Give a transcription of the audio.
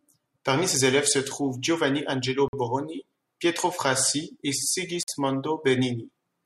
Parmi ses élèves se trouvent Giovanni Angelo Borroni, Pietro Frassi et Sigismondo Benini.